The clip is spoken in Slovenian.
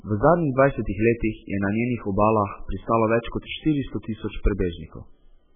V zadnjih dvajsetih letih je na njenih obalah pristalo več kot štiristo tisoč prebežnikov.